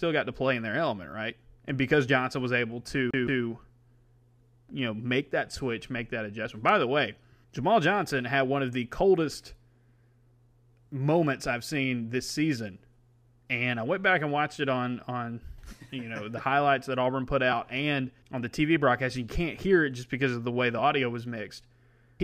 still got to play in their element, right? And because Johnson was able to you know, make that switch, make that adjustment. By the way, Jamal Johnson had one of the coldest moments I've seen this season. And I went back and watched it on on you know the highlights that Auburn put out and on the TV broadcast. You can't hear it just because of the way the audio was mixed.